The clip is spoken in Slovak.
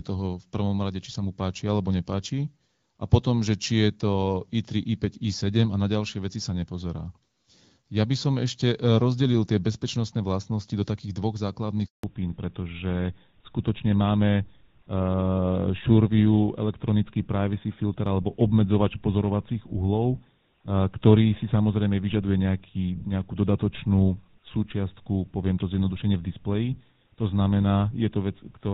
toho v prvom rade, či sa mu páči alebo nepáči a potom, že či je to i3, i5, i7 a na ďalšie veci sa nepozerá. Ja by som ešte e, rozdelil tie bezpečnostné vlastnosti do takých dvoch základných skupín, pretože skutočne máme uh, e, SureView, elektronický privacy filter alebo obmedzovač pozorovacích uhlov, uh, ktorý si samozrejme vyžaduje nejaký, nejakú dodatočnú súčiastku, poviem to zjednodušene, v displeji, to znamená, je to vec, ktorá